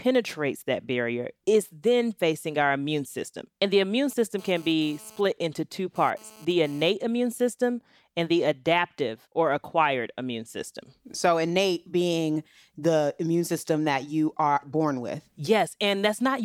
penetrates that barrier, it's then facing our immune system. And the immune system can be split into two parts the innate immune system and the adaptive or acquired immune system. So, innate being the immune system that you are born with. Yes. And that's not